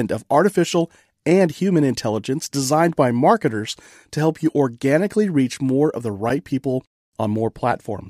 of artificial and human intelligence designed by marketers to help you organically reach more of the right people on more platforms.